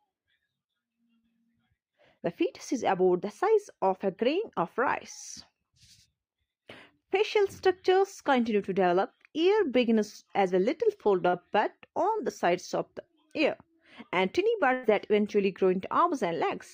The fetus is about the size of a grain of rice. Facial structures continue to develop. Ear begins as a little fold-up bud on the sides of the ear and tiny buds that eventually grow into arms and legs.